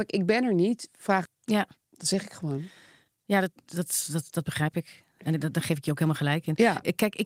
vaak, ik ben er niet, vraag Ja. Dat zeg ik gewoon. Ja, dat, dat, dat, dat begrijp ik. En dat, daar geef ik je ook helemaal gelijk in. Ja. Kijk, ik